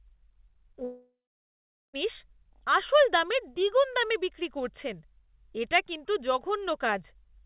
জিনিস আসল দামের দ্বিগুণ দামে বিক্রি করছেন। এটা কিন্তু জঘন্য কাজ।